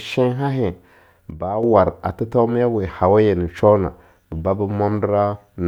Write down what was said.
shenhahaen ba war a thethomeyawe hau yena shona ba bo mwamdera